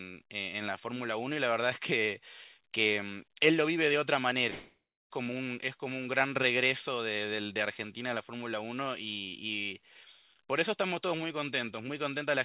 en- en la Fórmula uno y la verdad es que, que mm, él lo vive de otra manera, como un, es como un gran regreso de, del- de Argentina a la Fórmula uno y, por eso estamos todos muy contentos, muy contenta la